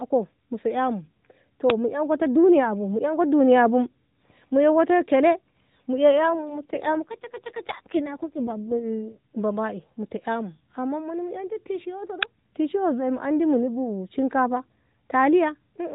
nahko mu se ƙamu toh mu ƙanko ta duniyafun mu ƙanko duniyafun mu e woto kele mu e ya mu mu te ƙamu kacha kacha ki nahko ki baba. in mute ƙamu amma muni mu andi tishi ƙoto tishi ƙo zei andi muni bu shinkafa taliya